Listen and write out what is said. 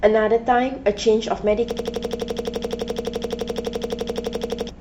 another time a change of medication